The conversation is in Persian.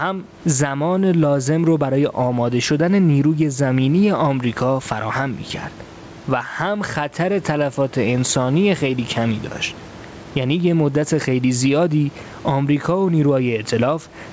هم زمان لازم رو برای آماده شدن نیروی زمینی آمریکا فراهم می کرد و هم خطر تلفات انسانی خیلی کمی داشت. یعنی یه مدت خیلی زیادی آمریکا و نیروهای اطلاف